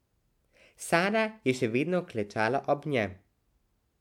Sara je še vedno klečala ob njem.